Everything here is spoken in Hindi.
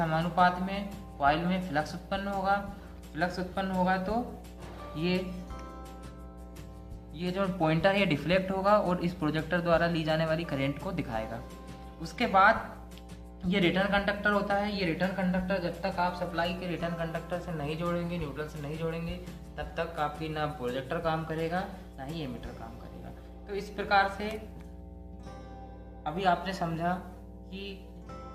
समानुपात में क्वाइल में फ्लक्स उत्पन्न होगा फ्लक्स उत्पन्न होगा तो ये ये जो पॉइंटर है डिफ्लेक्ट होगा और इस प्रोजेक्टर द्वारा ली जाने वाली करंट को दिखाएगा उसके बाद ये रिटर्न कंडक्टर होता है ये रिटर्न कंडक्टर जब तक आप सप्लाई के रिटर्न कंडक्टर से नहीं जोड़ेंगे न्यूट्रल से नहीं जोड़ेंगे तब तक आपकी ना प्रोजेक्टर काम करेगा ना ही एमीटर काम करेगा तो इस प्रकार से अभी आपने समझा कि